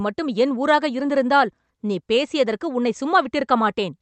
மட்டும் என் ஊராக இருந்திருந்தால், நீ பேசியதற்கு உன்னை சும்மாவிட்டிருக்க மாட்டேன்